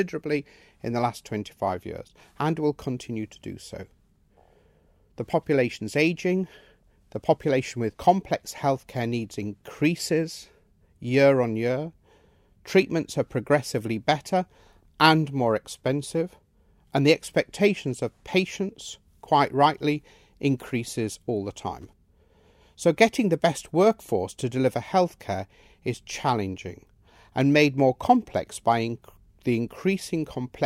considerably in the last 25 years and will continue to do so the population's aging, the population with complex healthcare needs increases year on year, treatments are progressively better and more expensive, and the expectations of patients, quite rightly, increases all the time. So, getting the best workforce to deliver healthcare is challenging and made more complex by inc- the increasing complexity